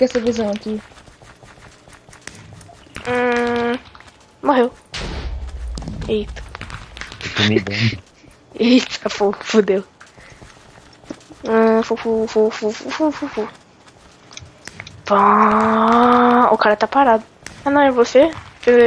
essa visão aqui. Hum, morreu. Eita. Eita, fofo, fodeu. Hum, fofo, fofo, fofo, fofo. o cara tá parado. Ah, não, é você? Você